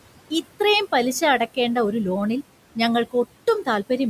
ഇത്രേം പലിശ അടക്കേണ്ട ഒരു ലോണിൽ ഞങ്ങൾക്കൊട്ടും താൽപ്പര്യമില്ല.